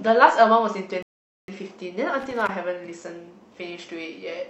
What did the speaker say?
the last album was in twenty fifteen then until now I haven't listened finish to it yet